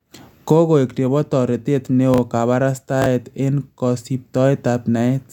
Kokoek nebo toretet neoo kabarastaet en kosiptoetab naet